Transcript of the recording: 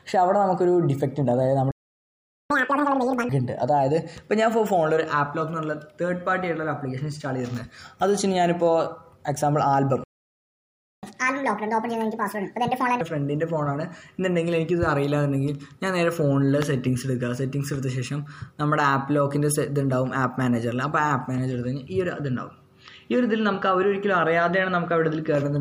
പക്ഷേ അവിടെ നമുക്കൊരു ഡിഫക്റ്റ് ഉണ്ട് അതായത് നമ്മുടെ ഈ ആപ്പ് ലോക്കിനൊക്കെ ഉള്ള ഒരു വലിയൊരു ബഗ് ഉണ്ട് അതായത് ഇപ്പോൾ ഞാൻ ഫോണിൽ ഒരു ആപ്പ് ലോക്ക് എന്നുള്ള തേർഡ് പാർട്ടി ആയിട്ടുള്ള ഒരു ആപ്ലിക്കേഷൻ ഇൻസ്റ്റാൾ ചെയ്തിട്ടുണ്ട് അത് വെച്ചിട്ട് ഞാനിപ്പോൾ എക്സാമ്പിൾ ആൽബം ആൽബം ലോക്ക്ഡ് ഉണ്ട് ഓപ്പൺ ചെയ്യുന്നത് എനിക്ക് പാസ്വേഡ് ഉണ്ട് അപ്പോൾ എൻ്റെ ഫോണിൽ എൻ്റെ ഫ്രണ്ടിൻ്റെ ഫോണാണ് എന്നുണ്ടെങ്കിൽ എനിക്കിത് അറിയില്ല എന്നുണ്ടെങ്കിൽ ഞാൻ നേരെ ഫോണിൽ സെറ്റിങ്സ് എടുക്കുക സെറ്റിങ്സ് എടുത്ത ശേഷം നമ്മുടെ ആപ്പ് ലോക്കിൻ്റെ ഇതുണ്ടാവും ആപ്പ് മാനേജറിൽ അപ്പോൾ ആപ്പ് മാനേജർ എടുത്ത് ഈ ഒരു ഇതുണ്ടാവും ഈ ഒരു ഇതിൽ നമുക്ക് അവരൊരിക്കലും അറിയാതെയാണ് നമുക്ക് അവിടെ ഇതിൽ കയറുന്നത്